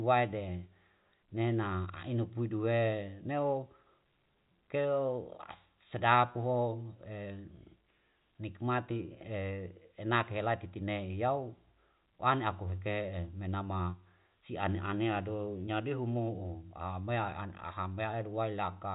tuwai de nena a'inu pui due neo keo sadapuho nikmati enak helai titine yau wan aku heke'e menama si an anea do nya dehu mo'o amea an ahema duwai laka